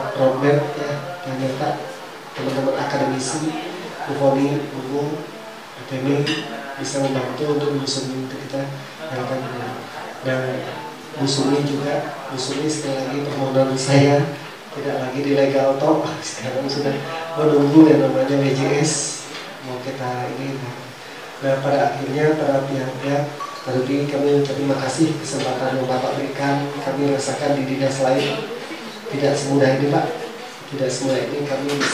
roadmap ya yang nyata teman-teman akademisi guru, Ungu, ATM bisa membantu untuk menyusun untuk kita harapan ini dan ini juga ini sekali lagi permohonan saya tidak lagi di legal talk sekarang sudah menunggu yang namanya BJS mau kita ini. Nah, nah pada akhirnya para pihak-pihak Terlebih kami terima kasih kesempatan yang Bapak berikan. Kami rasakan di dinas lain tidak semudah ini Pak. Tidak semudah ini kami